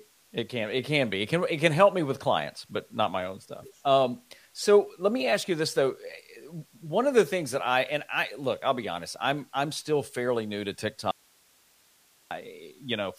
It can. It can be. It can. It can help me with clients, but not my own stuff. Um. So let me ask you this though. Eh, one of the things that I and I look, I'll be honest. I'm I'm still fairly new to TikTok. I you know